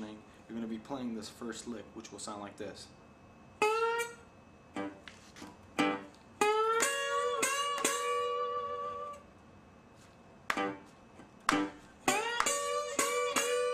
you're going to be playing this first lick, which will sound like this.